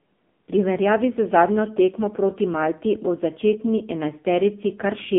V primerjavi z zadnjo tekmo proti Malti bo v začetni enajsterici kar